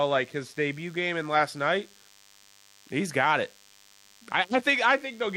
like his debut game and last night, he's got it. I, I think I think they'll